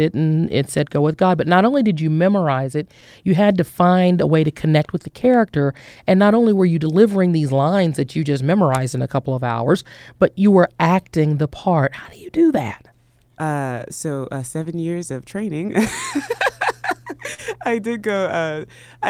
it and it said "Go with God." But not only did you memorize it, you had to find a way to connect with the character, and not only were you delivering these lines that you just memorized in a couple of hours, but you were acting the part. How do you do that? Uh, so uh, seven years of training. I did go. Uh,